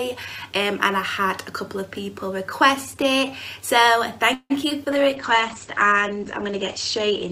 um, and I had a couple of people request it so thank you for the request and I'm gonna get straight